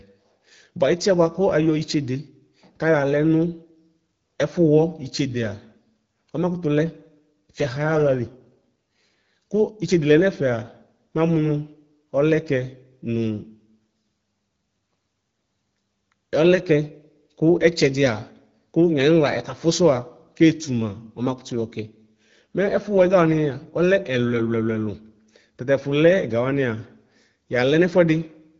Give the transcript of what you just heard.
bʋa itiɛ bʋakʋ ayɔ itsede kayɔ alɛnʋ ɛfʋwɔ itsedea ɔmakʋtʋ lɛ fiaha ayaɣlali kʋ itsede lɛnɛfɛa manʋ nʋ ɔlɛkɛ nʋ ɔlɛkɛ kʋ ɛtsɛdia kʋ yanixla ɛkafʋsʋa keetʋma ɔmakʋtʋ yɔkɛ mɛ ɛfʋwɛya wania ɔlɛ ɛlʋ ɛlʋ ɛlʋ tɛtɛfʋ lɛ ɛgawania yalɛ nɛfʋɛdi